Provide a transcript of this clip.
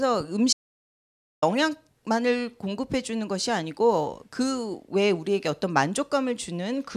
그래서 음식은 영양 만을 공급해 주는 것이 아니고 그 외에 우리에게 어떤 만족감을 주는